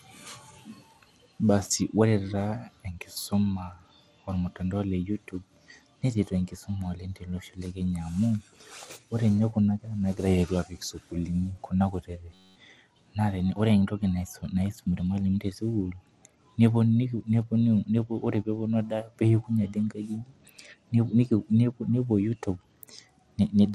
Ore taa enkisuma olmuntao le YouTube. netii taa enkisuma oleng tolosho le Kenya, amu ore ninye kuna kera naitereu sukuulini, Kuna kutiti, naa ore entoki naisum irmalimuni te sukuul nepuonu.m Ore pee epuonu ade ang' , nepuo YouTube ni